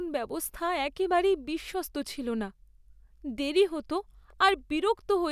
ব্যবস্থা একেবারেই বিশ্বস্ত ছিল না, দেরী হত আর বিরক্ত হয়ে